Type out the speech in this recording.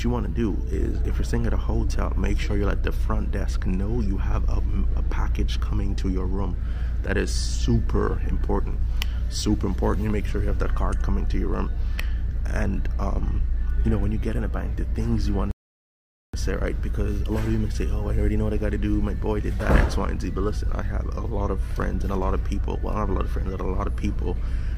you want to do is if you're staying at a hotel make sure you let the front desk know you have a, a package coming to your room that is super important super important you make sure you have that card coming to your room and um, you know, when you get in a bank, the things you want to say, right? Because a lot of you may say, oh, I already know what I got to do. My boy did that, X, Y, and Z. But listen, I have a lot of friends and a lot of people. Well, I have a lot of friends and a lot of people